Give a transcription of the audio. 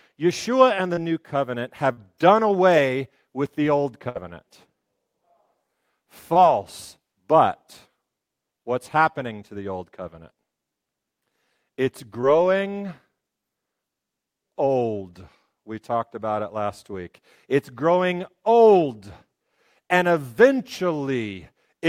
Yeshua and the new covenant have done away with the old covenant. False, but what's happening to the old covenant? It's growing old. We talked about it last week. It's growing old, and eventually